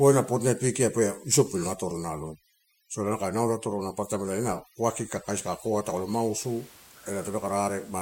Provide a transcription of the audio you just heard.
paa enu fortnight week eh pua isogu pelo atoro. So nalo kai naulo atoro, paparataim ena koa kiki kaisi kai koa kalo mausu ela matapeka rare, ma